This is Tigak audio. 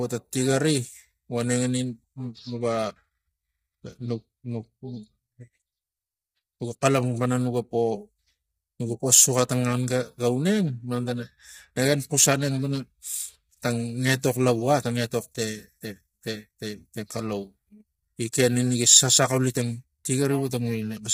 vo tang tigari vonengari nu nuk nuga nuk- nuk- nuk nuk nuga xalapang pana nuga po- nuga po suxa ta ngan ga uneng malan tana nak ken xus aneng pana tang etok lavu a ta etok te- te- te kalau gi ken ini gi saxaxuli tang tigani vo tang ngulina